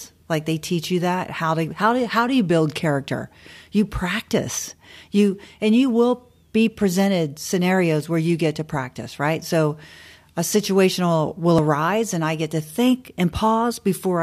Like they teach you that how to how do how do you build character? You practice. You and you will be presented scenarios where you get to practice, right? So a situational will arise and I get to think and pause before